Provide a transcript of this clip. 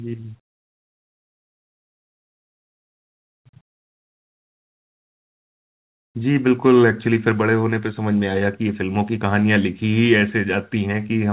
जी बिल्कुल एक्चुअली फिर बड़े होने पे समझ में आया कि ये फिल्मों की कहानियां लिखी ही ऐसे जाती हैं कि